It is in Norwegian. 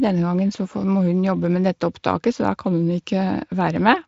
Denne gangen så få må hun jobbe med dette opptaket, så da kan hun ikke være med.